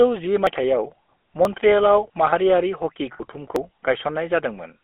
1910 मायथायाव, मन्ट्रियेलाव माहारियारि ह'की गौथुमखौ गायसन्नाय जादोंमोन।